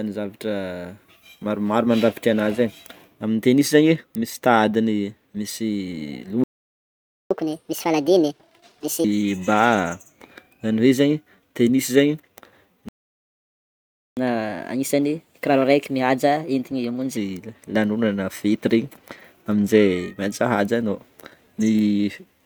zavatra maromaro mandrafitra ananjy e, amin'ny tennis zany misy tadiny, misy lokony misy faladihany, misy baha zany hoe zany ny tennis zany agnisany kiraro araiky mihaza entiny hamonjy lanonana amize mihajahaja anô, ny